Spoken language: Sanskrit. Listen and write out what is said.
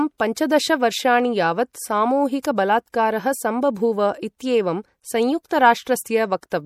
पञ्चदश वर्षाणि यावत् सामूहिकबलात्कारः सम्बभूव इत्येवं संयुक्तराष्ट्रस्य वक्तव्यम्।